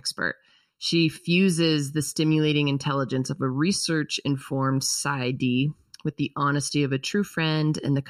expert. She fuses the stimulating intelligence of a research informed PsyD with the honesty of a true friend and the